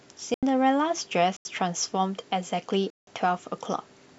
Cinderella's dress transformed exactly at twelve o'clock